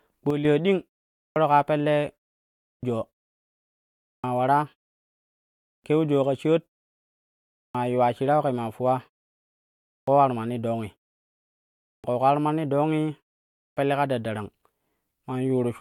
Kpaliya ɗing ti yoaro ƙaa pelle joo maa ulara ƙeu joo ka shaat, maa yuwa shirau ƙe maa fuwaa ƙoo ular manni dongi, ƙe ƙoƙa ular manni dongi pelle ka daddarang man yuuru